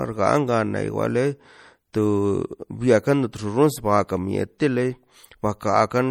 rganrgan waḻe to byakan xuxunzə ba biaka miete ḻe bakaakan